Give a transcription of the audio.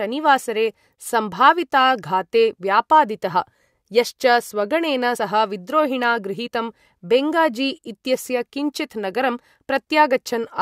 शनिवासरे सम्भाविताघाते व्यापादितः, यश्च स्वगणेन सह विद्रोहिणा गृहीतं बेङ्गाज़ी इत्यस्य किञ्चित् नगरं प्रत्यागच्छन्